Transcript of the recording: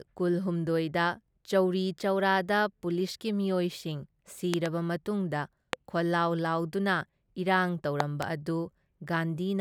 ꯀꯨꯜꯍꯨꯝꯗꯣꯢꯗ ꯆꯧꯔꯤ ꯆꯧꯔꯥꯗ ꯄꯨꯂꯤꯁꯀꯤ ꯃꯤꯑꯣꯏꯁꯤꯡ ꯁꯤꯔꯕ ꯃꯇꯨꯡꯗ ꯈꯣꯜꯂꯥꯎ ꯂꯥꯎꯗꯨꯅ ꯏꯔꯥꯡ ꯇꯧꯔꯝꯕ ꯑꯗꯨ ꯒꯥꯟꯙꯤꯅ